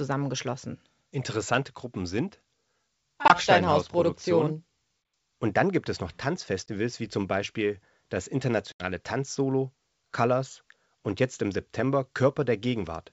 zusammengeschlossen. Interessante Gruppen sind Backsteinhausproduktion. Und dann gibt es noch Tanzfestivals wie zum Beispiel das Internationale Tanzsolo Colors und jetzt im September Körper der Gegenwart,